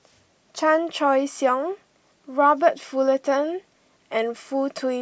Chan Choy Siong Robert Fullerton and Foo Tui